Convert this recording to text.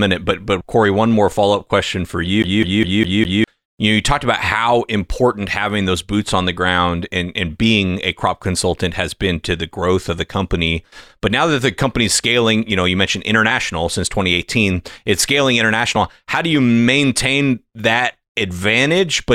minute, but but Cory, one more follow up question for you. You, know, you talked about how important having those boots on the ground and, and being a crop consultant has been to the growth of the company. But now that the company's scaling, you know, you mentioned international since 2018, it's scaling international. How do you maintain that advantage but